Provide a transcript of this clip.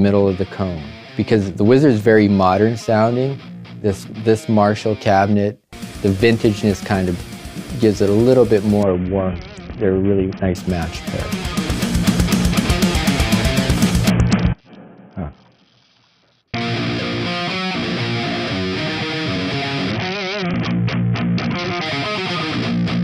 middle of the cone because the Wizard's very modern sounding. This, this Marshall cabinet, the vintageness kind of gives it a little bit more warmth. They're a really nice match pair.